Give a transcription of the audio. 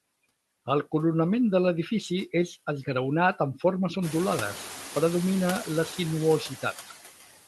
El coronament de l'edifici és esgraonat amb formes ondulades, predomina la sinuositat.